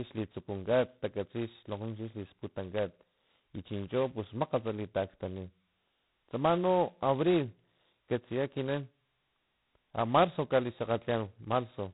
chix litsukut kat katsi xlokgnun xlisputan kat i chincho pus makgat litaktani tsama no abril katsiya ekinan marzo kali xakgatliyan marzo